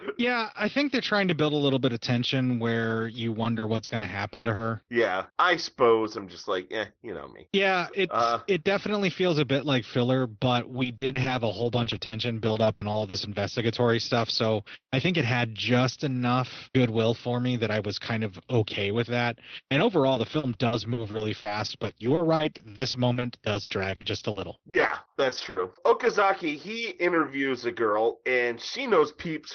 yeah I think they're trying to build a little bit of tension where you wonder what's going to happen to her yeah I suppose I'm just like yeah, you know me yeah it uh, it definitely feels a bit like filler but we did have have a whole bunch of tension build up and all of this investigatory stuff. So I think it had just enough goodwill for me that I was kind of okay with that. And overall, the film does move really fast, but you are right. This moment does drag just a little. Yeah, that's true. Okazaki, he interviews a girl and she knows peeps